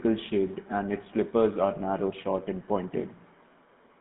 sickle-shaped and its flippers are narrow, short, and pointed.